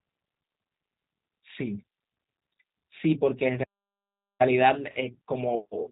Sí, sí, porque en realidad, eh, como